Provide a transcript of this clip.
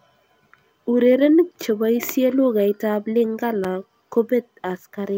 Urerenik cheboisie lugait ab Lingala kobet askarik.